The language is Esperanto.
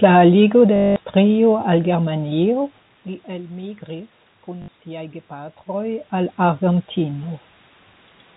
la aligo de Aŭstrio al Germanio li elmigris kun siaj gepatroj al Argentino.